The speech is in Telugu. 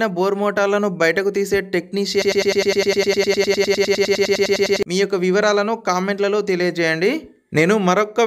బోర్ మోటార్లను బయటకు తీసే టెక్నీషియన్లు మీ యొక్క వివరాలను కామెంట్లలో తెలియజేయండి నేను మరొక్క